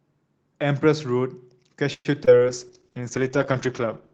Empress Road Cashew Terrace and Seletar Country Club